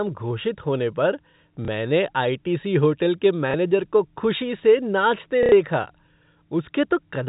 घोषित होने पर मैंने आई. टी. सी. होटल के मैनेजर को खुशी से नाचते देखा, उसके तो कदम